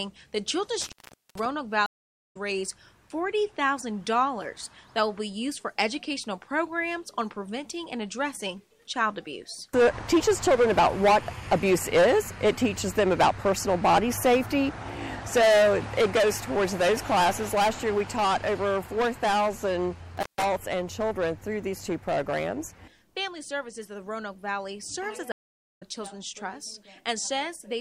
the Children's Roanoke Valley raised $40,000 that will be used for educational programs on preventing and addressing child abuse. It teaches children about what abuse is. It teaches them about personal body safety. So it goes towards those classes. Last year we taught over 4,000 adults and children through these two programs. Family Services of the Roanoke Valley serves as a with Children's Trust and says they've